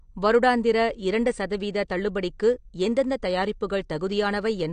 வருடாந்திர இரண்டு சதவீத தள்ளுபடிக்கு எந்தெந்த தயாரிப்புகள் தகுதியானவை